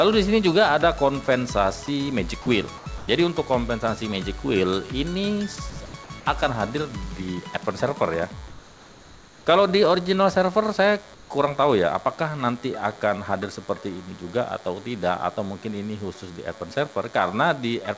lalu di sini juga ada kompensasi magic wheel jadi untuk kompensasi magic wheel ini akan hadir di event server ya kalau di original server saya kurang tahu ya apakah nanti akan hadir seperti ini juga atau tidak atau mungkin ini khusus di advanced server karena di advanced